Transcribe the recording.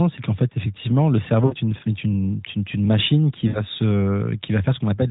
c'est qu'en fait, effectivement, le cerveau est une, machine qui faire ce qu'on appelle